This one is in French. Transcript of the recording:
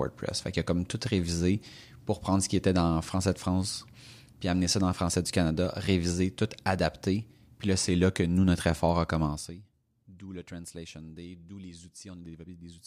WordPress. Fait qu'il a comme tout révisé pour prendre ce qui était dans Français de France, puis amener ça dans Français du Canada, réviser, tout adapter. Puis là, c'est là que nous, notre effort a commencé. D'où le Translation Day, d'où les outils. On a développé des outils